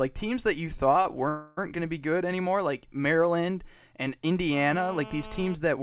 Like teams that you thought weren't going to be good anymore, like Maryland and Indiana, like these teams that